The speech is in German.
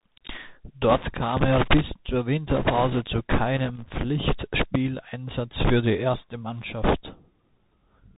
Dort kam er bis zur Winterpause zu keinem Pflichtspieleinsatz für die erste Mannschaft.